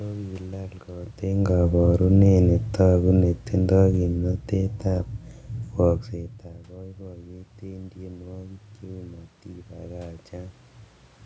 kokilal got en koborunet netogu netindo kimnotet ab woksetab boiboiyet en tienwogik cheu "Matibakachan''